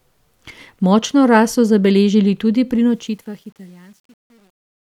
Močno rast so zabeležili tudi pri nočitvah italijanskih turistov.